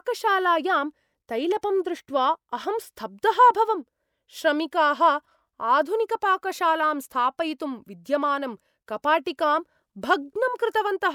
पाकशालायां तैलपम् दृष्ट्वा अहं स्तब्धः अभवम् । श्रमिकाः आधुनिकपाकशालां स्थापयितुं विद्यमानं कपाटिकाम् भग्नं कृतवन्तः।